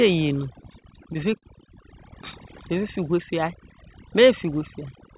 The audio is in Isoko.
je ye no me ve me ve fi uwe fiha